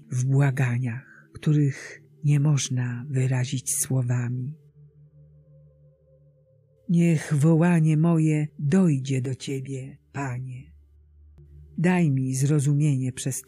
w błaganiach których nie można wyrazić słowami. Niech wołanie moje dojdzie do Ciebie, Panie. Daj mi zrozumienie przez